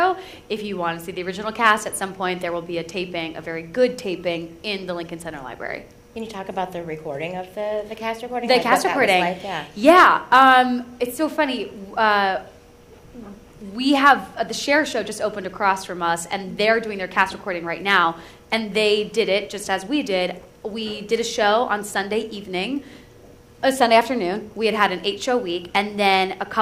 if you want to see the original cast at some point, there will be a taping, a very good taping in the Lincoln Center Library. Can you talk about the recording of the, the cast recording? The like cast recording. Like? Yeah. Yeah. Um, it's so funny. Uh, we have uh, the Cher Show just opened across from us, and they're doing their cast recording right now. And they did it just as we did. We did a show on Sunday evening, a uh, Sunday afternoon. We had had an eight show week, and then a couple